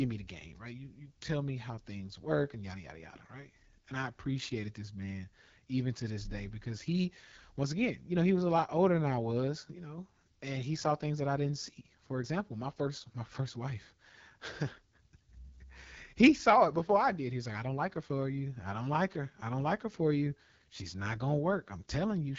give me the game, right? You you tell me how things work and yada yada yada, right? And I appreciated this man even to this day because he, once again, you know, he was a lot older than I was, you know, and he saw things that I didn't see. For example, my first my first wife. he saw it before I did. He's like, I don't like her for you. I don't like her. I don't like her for you. She's not gonna work. I'm telling you,